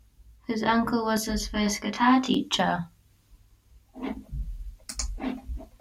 His uncle was his first guitar teacher.